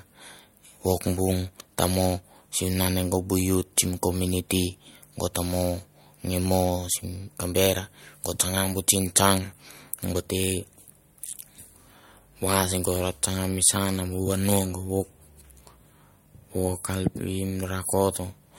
wok bung ta mo, siunan e go bu youth sim kominti go tamo, nge mo sim kambera, go tsanga bu tsingtsang, go te was, go tsanga misana bu vano, wok halpim rakot,